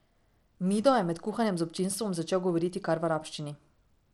Mido je med kuhanjem z občinstvom začel govoriti kar v arabščini.